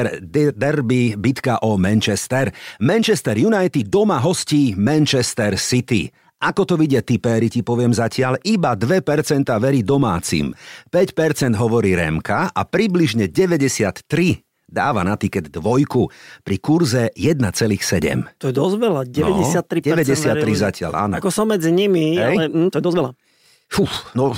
derby bitka o Manchester. Manchester United doma hostí Manchester City. Ako to vidia tipéri, ti poviem zatiaľ, iba 2% verí domácim, 5% hovorí Remka a približne 93 dáva na tiket dvojku pri kurze 1,7. To je dosť veľa, 93%. No, 93 zatiaľ, áno. Ako som medzi nimi, Hej. ale mm, to je dosť veľa. Fú, no